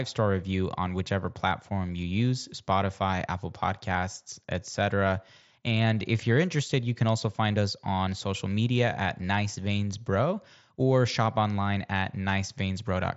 star review on whichever platform you use Spotify, Apple Podcasts, etc. And if you're interested, you can also find us on social media at Nice Veins Bro or shop online at niceveinsbro.com.